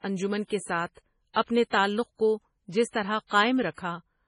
انجمن کے ساتھ اپنے تعلق کو جس طرح قائم رکھا